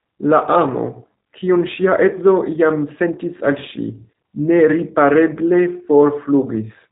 La amo, kiun ŝia edzo iam sentis al ŝi, neripareble forflugis.